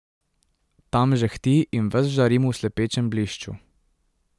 Tam žehti in ves žarim v slepečem blišču.